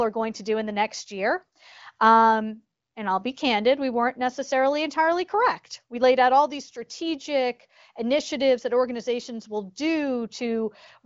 are going to do in the next year. Um, and I'll be candid, we weren't necessarily entirely correct. We laid out all these strategic initiatives that organizations will do to